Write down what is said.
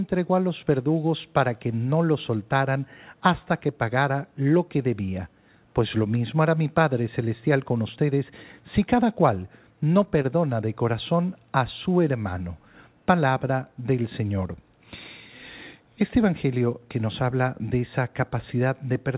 entregó a los verdugos para que no lo soltaran hasta que pagara lo que debía. Pues lo mismo hará mi Padre Celestial con ustedes si cada cual no perdona de corazón a su hermano. Palabra del Señor. Este Evangelio que nos habla de esa capacidad de